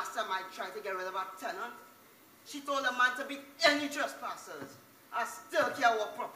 time I tried to get rid of a tenant? She told a man to beat any trespassers. I still can't walk properly.